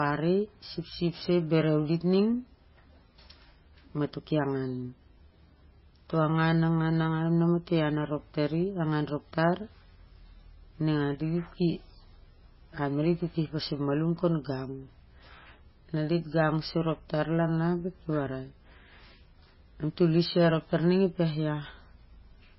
puari sip sip soi ep berew dit ning ma to ki angan ma to a angan agan ian arop ta pi niang di ki an dit utih pasep malum kon gang na dit gang so rop tar ra na ap dit kiwari am tol lis soi arop tar ning ep iah iah